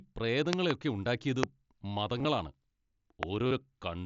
പ്രേതങ്ങളെ ഒക്കെ ഉണ്ടാക്കിയത് മതങ്ങളാണ്. ഓരോരോ